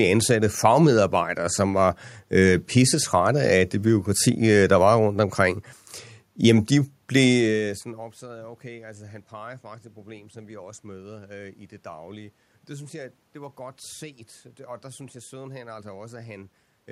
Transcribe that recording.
ansatte fagmedarbejdere, som var øh, pisse af det byråkrati, øh, der var rundt omkring. Jamen, de blive øh, sådan opsat, af, okay, altså han peger faktisk et problem, som vi også møder øh, i det daglige. Det synes jeg, det var godt set, og der synes jeg sidenhen altså også, at han